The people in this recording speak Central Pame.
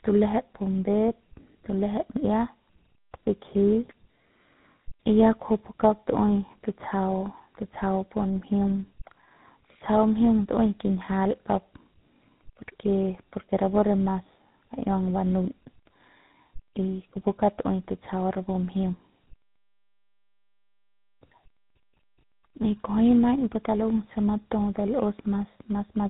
tulejep pumbe'ep tulejep mi'ia pu kikjiñ y ya kujupu kauk tu'ui tutsjau tutsjau pu mjiung tutsjaung mjiung tu'ui kinjial kauk por ke por ke rapu re mas kauk iuang banun y kupu kauk tu'ui tutsjau rapu mjiung. Y kujui maiñ pu talung se matu de l'us mas mas